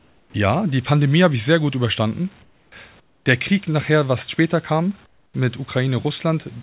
Ja, die Pandemie habe ich sehr gut überstanden. Der Krieg nachher, was später kam, mit Ukraine, Russland,